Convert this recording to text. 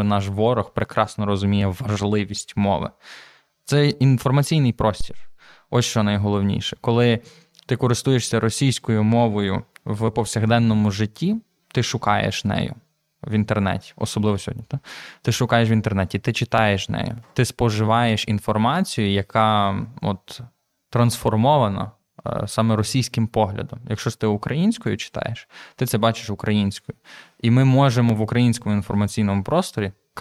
наш ворог прекрасно розуміє важливість мови? Це інформаційний простір. Ось що найголовніше, коли ти користуєшся російською мовою в повсякденному житті ти шукаєш нею в інтернеті, особливо сьогодні. Так? Ти шукаєш в інтернеті, ти читаєш нею, ти споживаєш інформацію, яка от трансформована. Е, саме російським поглядом, якщо ж ти українською читаєш, ти це бачиш українською, і ми можемо в українському інформаційному просторі